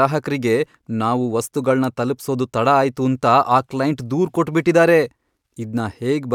ಗ್ರಾಹಕ್ರಿಗೆ ನಾವು ವಸ್ತುಗಳ್ನ ತಲುಪ್ಸೋದ್ ತಡ ಆಯ್ತೂಂತ ಆ ಕ್ಲೈಂಟ್ ದೂರ್ ಕೊಟ್ಬಿಟಿದಾರೆ. ಇದ್ನ ಹೇಗ್